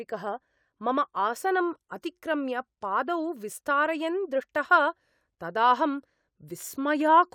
मम आसनम् अतिक्रम्य पादौ विस्तारयन् दृष्टः तदाहं विस्मयाकुलः